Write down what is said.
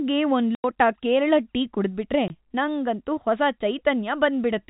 ಒಂದ್ ಲೋಟ ಕೇರಳದ್ ಟೀ ಕುಡಿದ್ಬಿಟ್ರೆ ನಂಗಂತೂ ಹೊಸ ಚೈತನ್ಯ ಬಂದ್ಬಿಡತ್ತೆ.